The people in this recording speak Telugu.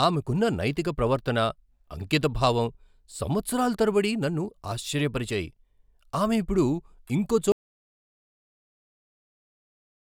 ఆమెకున్న నైతిక ప్రవర్తన, అంకితభావం సంవత్సరాలు తరబడి నన్నుఆశ్చర్యపరిచాయి, ఆమె ఇప్పుడు ఇంకో